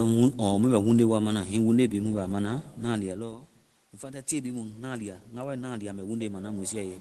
lomu ɔɔ mu bɛ wuunde wa ma na. Hiŋi wuunde bhii mu bɛ a mana. na lia lɔ in fact self tée bhii mu ŋna lia. Ŋga wae, ŋna lia mbɛ wuunde ma ŋna musiiɛ ye. Bɛma